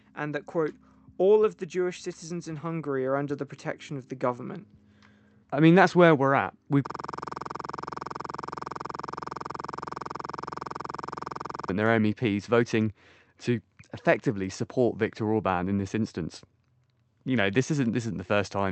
and that, quote, all of the Jewish citizens in Hungary are under the protection of the government. I mean, that's where we're at. We've got their MEPs voting to effectively support Viktor Orban in this instance you know, this isn't this isn't the first time